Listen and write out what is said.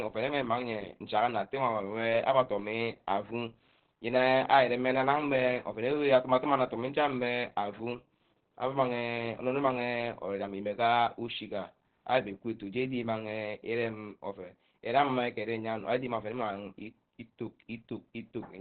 ouen enwe mangeh ṅjag enor atteh wan ouen wir abbeh domi afu, yene ari meh menang ewe ouen adim adim onori adum eh afu, abba amageh, abbe ama-geh ori-ri amah imegha ushi-geh ari vu ku ufu jeni igmageh irem ouen iremeh igere anor meh ouen wor amang itud, itude, itude